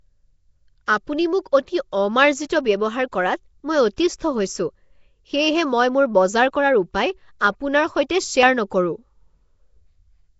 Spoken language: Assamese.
আপুনি মোক অতি অমাৰ্জিত ব্যৱহাৰ কৰাত মই অতিষ্ঠ হৈছোঁ, সেয়েহে মই মোৰ বজাৰ কৰাৰ উপায় আপোনাৰ সৈতে শ্বেয়াৰ নকৰোঁ।